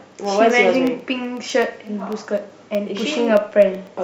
she wearing pink shirt and blue skirt and pushing a pram